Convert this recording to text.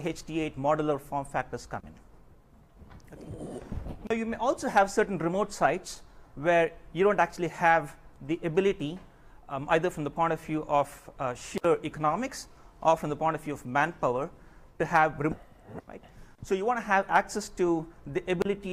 HD8 modular form factors come in. Okay. Now, you may also have certain remote sites where you don't actually have the ability um, either from the point of view of uh, sheer economics or from the point of view of manpower to have remote Right? So you want to have access to the ability